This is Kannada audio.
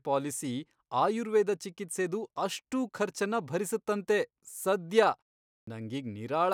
ಪಾಲಿಸಿ ಆಯುರ್ವೇದ ಚಿಕಿತ್ಸೆದು ಅಷ್ಟೂ ಖರ್ಚನ್ನ ಭರಿಸತ್ತಂತೆ ಸದ್ಯ, ನಂಗೀಗ್ ನಿರಾಳ